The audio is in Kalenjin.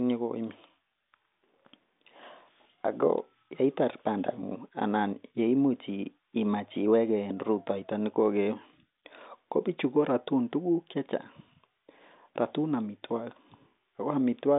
yekoimii ako yeitar bandang'ung anan yeimuch imach iwege en rutoito nekokewe kobichu korotun tuguk chechang' rotun amitwogik ako amitwogik